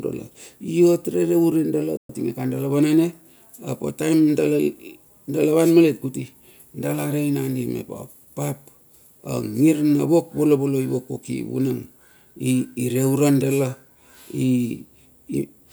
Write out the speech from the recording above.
dala iot rere ure dala atinga ka dala vanane. Ap a taem dala van malet kuti dala rei mandi mep apap angir na wok volovolo i wok woki vunang, i rue re dala